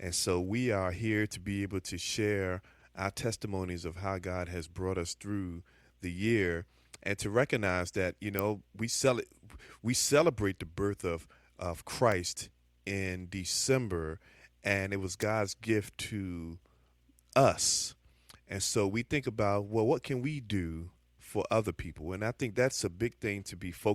And so we are here to be able to share our testimonies of how God has brought us through the year and to recognize that, you know, we cel- we celebrate the birth of of Christ in December and it was God's gift to us. And so we think about, well, what can we do for other people? And I think that's a big thing to be